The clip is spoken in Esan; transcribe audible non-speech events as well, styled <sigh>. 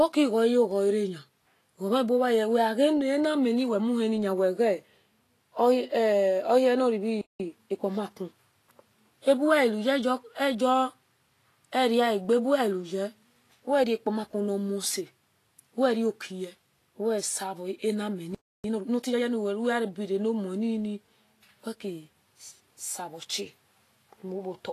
wakigeu gareni <hesitation> weagenou ini uwemuhini wege ohie nareve apomaku <hesitation> abuweeuhi ariage abuwehiuya werapamaku namose wero kuye wesiro amamini natiya ya uweini bironovohin wekisarocha muvta